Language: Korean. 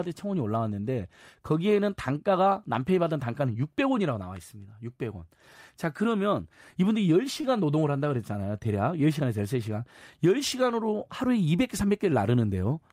청원이 올라왔는데 거기에는 단가가 남편이 받은 단가는 600원이라고 나와 있습니다. 600원. 자 그러면 이분들이 10시간 노동을 한다 그랬잖아요. 대략 10시간에서 13시간. 10시간으로 하루에 200개 300개를 나르는데요.